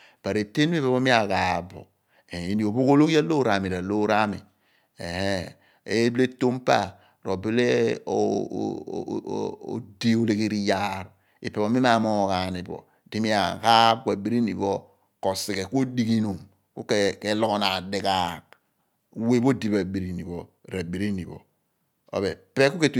iinya iphen mi agbaaph bo ilo ophogh ologhi aami r'aloor aami ebile etum pa obile oolegheri ilo ipe mi ma moigh ani bo di mi aaghaaph ku abirini pho ko sighe ku odighinom ku ke lughonaan dighaagh we pho odi bo abirini r'abirini pho obo epe ku ke etue